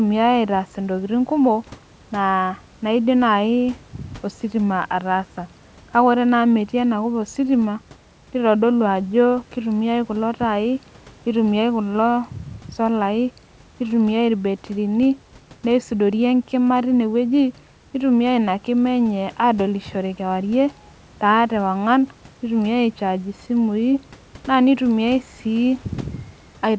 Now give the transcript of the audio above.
nitumiai aitaas intokiting kumok, naa naidim nai ositima ataasa. Kake ore naa amu metii enakop ositima, nitodolu ajo kitumiai kulo tai, nitumiai kulo solai, nitumiai irbetirini, neisudori enkima tinewueji, nitumiai ina kima enye adolishore kewarie, taa tewang'an, nitumiai ai charge isimui, na nitumiai si